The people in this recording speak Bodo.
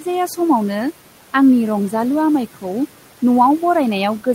समावनो आंनि रंजालु आमायखौ न'आव बरायनायाव